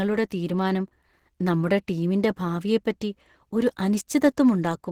നിങ്ങളുടെ തീരുമാനം നമ്മുടെ ടീമിന്‍റെ ഭാവിയെപ്പറ്റി ഒരു അനിശ്ചിതത്വം ഉണ്ടാക്കും.